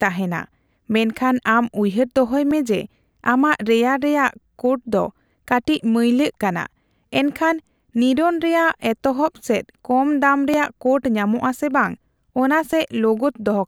ᱛᱟᱦᱮᱸᱱᱟ, ᱢᱮᱱᱠᱷᱟᱱ ᱟᱢ ᱩᱭᱦᱟᱹᱨ ᱫᱚᱦᱚᱭ ᱢᱮ ᱡᱮ ᱟᱢᱟᱜ ᱨᱮᱭᱟᱲ ᱨᱮᱭᱟᱜ ᱠᱳᱴᱫᱚ ᱠᱟᱹᱴᱤᱡ ᱢᱟᱹᱭᱞᱟᱹᱜ ᱠᱟᱱᱟ, ᱮᱱᱠᱷᱟᱱ ᱱᱤᱨᱚᱱ ᱨᱮᱭᱟᱜ ᱮᱛᱚᱦᱚᱵᱥᱮᱡ ᱠᱚᱢ ᱫᱟᱢ ᱨᱮᱭᱟᱜ ᱠᱳᱴ ᱧᱟᱢᱚᱜᱼᱟ ᱥᱮ ᱵᱟᱝ ᱚᱱᱟ ᱥᱮᱡ ᱞᱳᱜᱳᱛ ᱫᱚᱦᱚᱠᱟᱢ